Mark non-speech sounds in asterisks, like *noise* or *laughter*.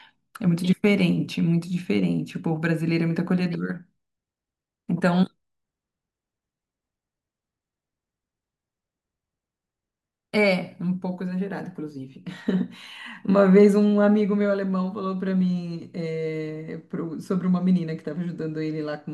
É muito diferente, muito diferente. O povo brasileiro é muito acolhedor. Então, É, um pouco exagerado, inclusive. *laughs* Uma vez um amigo meu alemão falou para mim é, pro- sobre uma menina que estava ajudando ele lá com